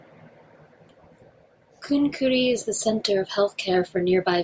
Kunkuri is the centre of healthcare for nearby